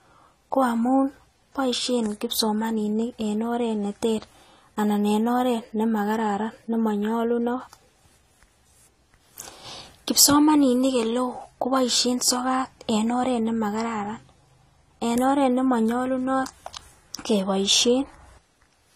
ko amun boishen kipsomaninik en oret neter anan en oret nemakararan anan nimonyolunot. Kipsomaninik oleo koboishen sokat en oret nimakararan en oret nimonyolunot keboishen